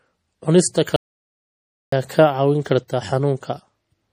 Cunista ayaa kaa caawin karta xanuunka.